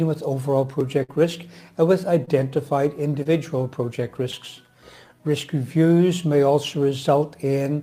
with overall project risk and with identified individual project risks. Risk reviews may also result in